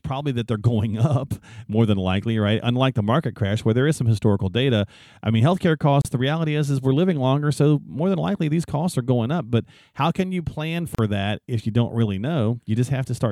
probably that they're going up more than likely, right? Unlike the market crash where there is some historical data. I mean, healthcare costs, the reality is is we're living longer, so more than likely these costs are going up, but how can you plan for that if you don't really know? You just have to start,